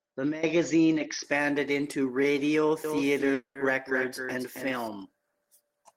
The magazine expanded into radio, theater, records and film.